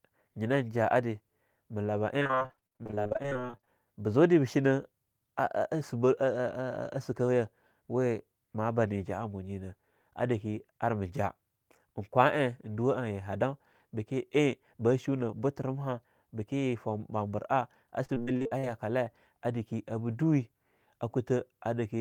nyina ja'a dah ma labah e wa, ma labah ewa, ba zoda dah bah shina a-a-a sibal a-a-a sekawya we ma bane ja'a mu nyina a dake ar ma jah. Einkwae ein duwah aye hadau beke eing bah shunah boterimha bike foun bwabur'a a sebele a yakale adake a be duwee, a kuta a dake